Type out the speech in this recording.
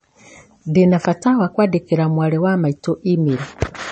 Ndĩ na bata wa kwandĩkĩra mwarĩ wa maitũ e-mail.